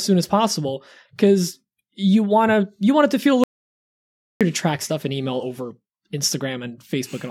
soon as possible because you want to you want it to feel a to track stuff in email over Instagram and Facebook and